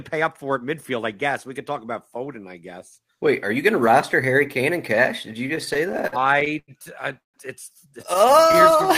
pay up for at midfield. I guess we could talk about Foden. I guess. Wait, are you going to roster Harry Kane and cash? Did you just say that? I, I it's, it's oh.